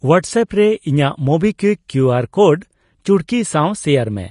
WhatsApp ᱨᱮ ᱤᱧᱟᱜ MobiKwik QR code ᱪᱩᱲᱠᱤ ᱥᱟᱣ ᱥᱮᱭᱟᱨ ᱢᱮ ᱾